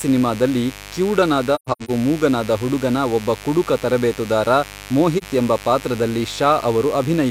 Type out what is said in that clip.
ಸಿನಿಮಾದಲ್ಲಿ ಕಿವುಡನಾದ ಹಾಗೂ ಮೂಗನಾದ ಹುಡುಗನ ಒಬ್ಬ ಕುಡುಕ ತರಬೇತುದಾರ, ಮೋಹಿತ್ ಎಂಬ ಪಾತ್ರದಲ್ಲಿ ಶಾ ಅವರು